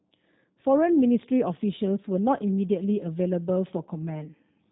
foreign ministry officials were not immediately available for comment